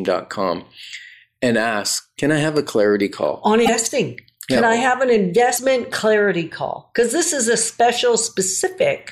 deckerteam.com and ask, can I have a clarity call? On investing. Can yeah. I have an investment clarity call? Because this is a special, specific